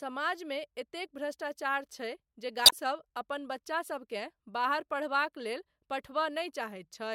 समाजमे एतेक भ्रष्टाचार छै जे सब अपना बच्चासबकेँ बाहर पढ़बाक लेल पठयबा नहि चाहैत छथि।